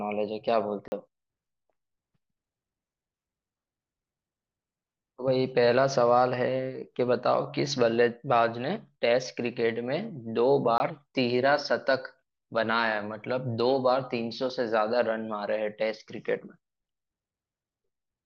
knowledge है क्या बोलते हो तो भाई पहला सवाल है कि बताओ किस बल्लेबाज ने टेस्ट क्रिकेट में दो बार तिहरा शतक बनाया है मतलब दो बार तीन सौ से ज्यादा रन मारे हैं टेस्ट क्रिकेट